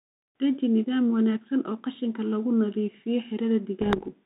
Deji nidaam wanaagsan oo qashinka lagu nadiifiyo xiradhaa digaagu.